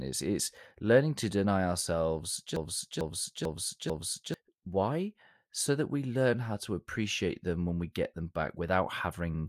Is it's learning to deny ourselves just Why? so that we learn how to appreciate them when we get them back without having